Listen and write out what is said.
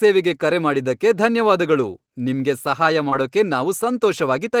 ಸೇವೆಗೆ ಕರೆ ಮಾಡಿದ್ದಕ್ಕೆ ಧನ್ಯವಾದಗಳು. ನಿಮ್ಗೆ ಸಹಾಯ ಮಾಡೋಕೆ ನಾವು ಸಂತೋಷವಾಗಿ